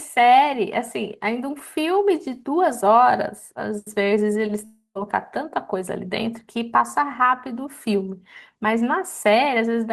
série, assim, ainda um filme de duas horas, às vezes eles colocar tanta coisa ali dentro que passa rápido o filme. Mas na série, às vezes dá